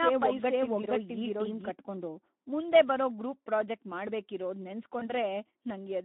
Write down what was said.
ನಯಾಪೈಸೆ ಒಗ್ಗಟ್ಟಿಲ್ದಿರೋ ಈ ಟೀಮ್‌ ಕಟ್ಕೊಂಡು ಮುಂದೆ ಬರೋ ಗ್ರೂಪ್‌ ಪ್ರಾಜೆಕ್ಟ್‌ ಮಾಡ್ಬೇಕಿರೋದ್ ನೆನ್ಸ್‌ಕೊಂಡ್ರೇ ನಂಗ್